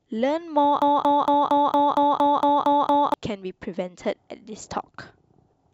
learn more it can be prevented at this talk